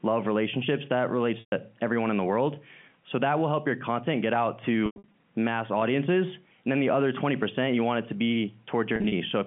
love, relationships, that relates to everyone in the world. So, that will help your content get out to mass audiences. And then the other 20%, you want it to be towards your niche. So, if